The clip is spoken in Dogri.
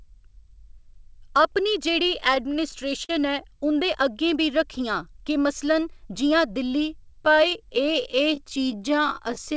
अपनी जेह्ड़ी एडमिनस्ट्रेशन ऐ उं'दे अग्गें बी रक्खियां के मसलन जियां दिल्ली भई एह् एह् चीजां असें